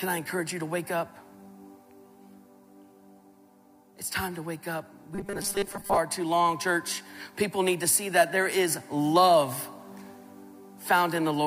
Can I encourage you to wake up? It's time to wake up. We've been asleep for far too long, church. People need to see that there is love found in the